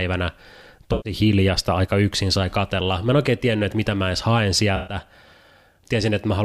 hiljasta, aika yksin sai katella. Mä en oikein tiennyt, että mitä mä edes haen sieltä. Tiesin, että mä